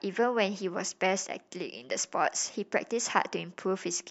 even when he was best athlete in the sport he practised hard to improve his